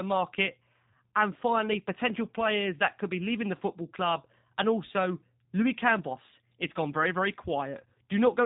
market, and finally, potential players that could be leaving the football club, and also Louis Cambos. It's gone very, very quiet. Do not go